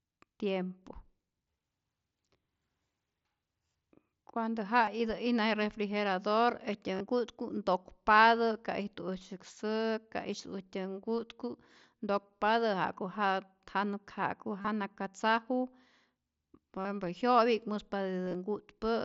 tiempo, cuando ja itä'ijna je refrigerador, äjtyä nku'tku' ntokpatä ka ijtu usya'k säk, ka ijtu usyäk nku'tku, ntokpatä ja'ku ja jana ja'ku jana katzaju, por ejemplo jyo'pi'k muspatä nku'tpä'ä,